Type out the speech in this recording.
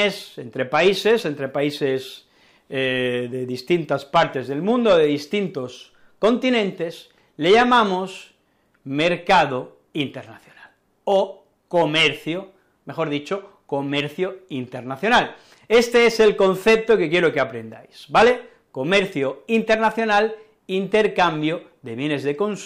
entre países, entre países eh, de distintas partes del mundo, de distintos continentes, le llamamos mercado internacional o comercio mejor dicho, comercio internacional. Este es el concepto que quiero que aprendáis, ¿vale? Comercio internacional, intercambio de bienes de